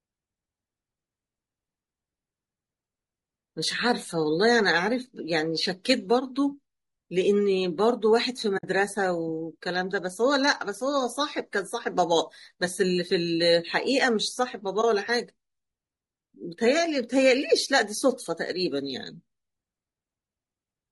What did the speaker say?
مش عارفة والله أنا أعرف يعني شكيت برضو لأني برضو واحد في مدرسة والكلام ده بس هو لأ بس هو صاحب كان صاحب باباه بس اللي في الحقيقة مش صاحب باباه ولا حاجة بتهيألي بتهيأليش لأ دي صدفة تقريبا يعني